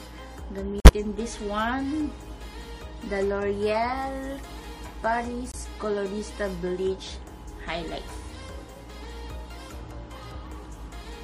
gamitin this one. The L'Oreal Paris Colorista Bleach Highlight.